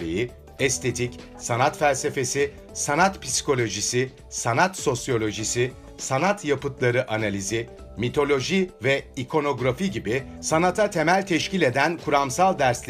tarihi, estetik, sanat felsefesi, sanat psikolojisi, sanat sosyolojisi, sanat yapıtları analizi, mitoloji ve ikonografi gibi sanata temel teşkil eden kuramsal derslerin